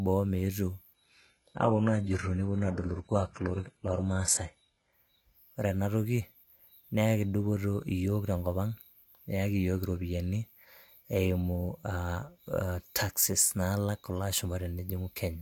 eboo meetu aapuonu aajurru orkuak loormaasae, ore ena toki neyaki iyiook iropiyiani, eimu taxes naayau ilashumpa tenejing'u Kenya.